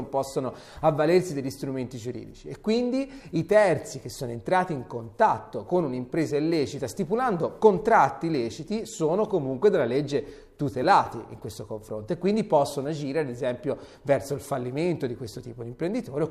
possono avvalersi degli strumenti giuridici. E quindi i terzi che sono entrati in contatto con un'impresa illecita stipulando contratti leciti sono comunque dalla legge tutelati in questo confronto e quindi possono agire ad esempio verso il fallimento di questo tipo di imprenditore o